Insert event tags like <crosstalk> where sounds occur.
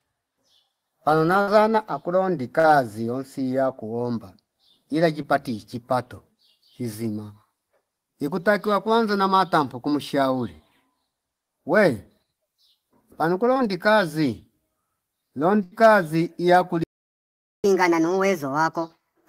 pano nazana akulo ndikazi ziyonsi yakuomba ila jipati chipato <noise> kizima ikutakia kwaza namatampo kumu shauri wee <noise> panu kulondi kazi londi kazi iya kulingana nu uwezo wako